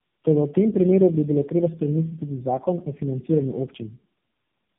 Toda v tem primeru bi bilo treba spremeniti tudi zakon o financiranju občin.